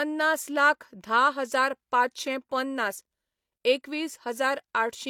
पन्नास लाख धा हजार पांचशें पन्नास, एकवीस हजार आठशी